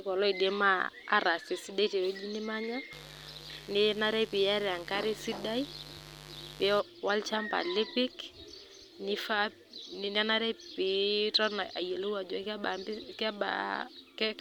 kakwa loidim ataas esidai tewueji nimanya, ninare piiyata enkare sidai, wo olchamba lipik, nenare piiton ayolou ajo um